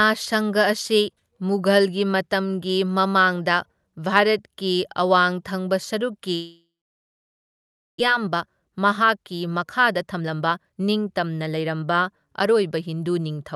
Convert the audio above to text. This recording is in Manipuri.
ꯁꯪꯒ ꯑꯁꯤ ꯃꯨꯘꯜꯒꯤ ꯃꯇꯝꯒꯤ ꯃꯃꯥꯡꯗ ꯚꯥꯔꯠꯀꯤ ꯑꯋꯥꯡꯊꯪꯕ ꯁꯔꯨꯛꯀꯤ ꯑꯌꯥꯝꯕ ꯃꯍꯥꯛꯀꯤ ꯃꯈꯥꯗ ꯊꯝꯂꯝꯕ ꯅꯤꯡꯇꯝꯅ ꯂꯩꯔꯝꯕ ꯑꯔꯣꯢꯕ ꯍꯤꯟꯗꯨ ꯅꯤꯡꯊꯧꯅꯤ꯫